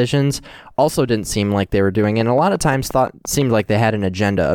decisions also didn't seem like they were doing, and a lot of times thought seemed like they had an agenda of